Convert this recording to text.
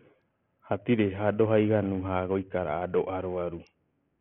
Hatiri handũ ha ĩganũ ha gũikara andũ arũaru.